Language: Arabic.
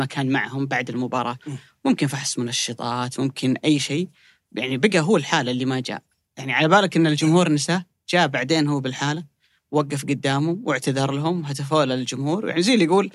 ما كان معهم بعد المباراه ممكن فحص منشطات ممكن اي شيء يعني بقى هو الحاله اللي ما جاء يعني على بالك ان الجمهور نساه جاء بعدين هو بالحاله وقف قدامهم واعتذر لهم وهتفوا للجمهور يعني زي اللي يقول